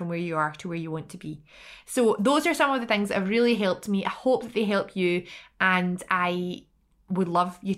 from where you are to where you want to be. So those are some of the things that have really helped me. I hope that they help you and I would love you